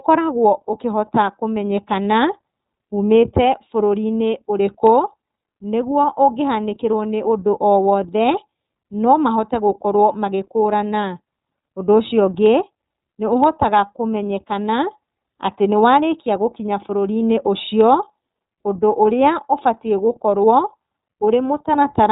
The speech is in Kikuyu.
ũkoragwo ũkĩhota kũmenyekana, ũmĩte bũrũri-inĩ ũrĩkũ, nĩguo ũngĩhanĩkĩrwo nĩ ũndũ o wothe, nomahote gũkorwo magĩkũrana. Ũndũ ũcio ũngĩ, nĩ ũhotaga kũmenyekana, atĩ nĩ warĩkia gũkĩnya bũrũri ũcio, ũndũ ũrĩa ũbatĩi gũkorwo, ũrĩmũtaratara